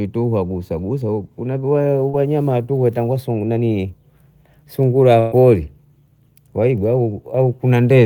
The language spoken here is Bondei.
vitua ukagusa gusa una wanyama hatunga nanii sungura poli waigwa au kuna ndezi.